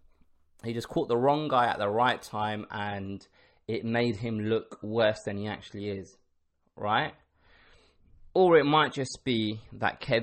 He just caught the wrong guy at the right time, and it made him look worse than he actually is, right? Or it might just be that Kevin